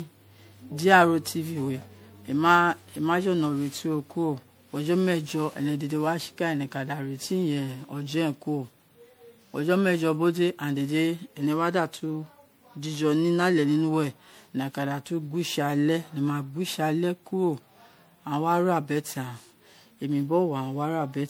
drtu we éè rua èè ma jolo rentin ro kuro ughojo meefo biri ode aghan dede ene wa katu jo nraleli nuwe ene kadatu guo itse ale ene ma guo itse ale kuro awa re abiete ghan, eni biri woa ghan ware abete